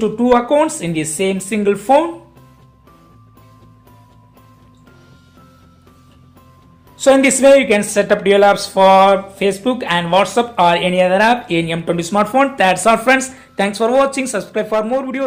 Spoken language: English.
two accounts in the same single phone. So in this way you can set up dual apps for Facebook and WhatsApp or any other app in M20 smartphone. That's all friends. Thanks for watching. Subscribe for more videos.